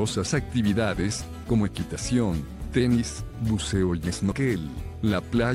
actividades, como equitación, tenis, buceo y snorkel. La playa